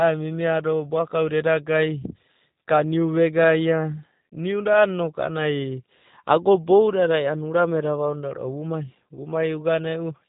a’aenana vania do, boakau da eda gai ka niuna vegaia, niuda a’anana ai inoku agoda boudada a’anana urame da ava onda vu mai vu mai vaigana e’u